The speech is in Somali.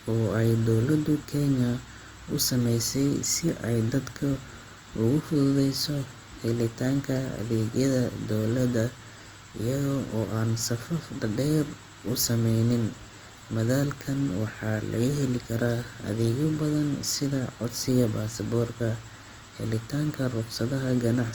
oo ay dowladda Kenya u sameysay si ay dadka ugu fududeyso helitaanka adeegyada dowladda iyaga oo aan safaf dhaadheer samaynin. Madal-kan waxaa laga heli karaa adeegyo badan sida codsiga baasaboorka, helitaanka rukhsadaha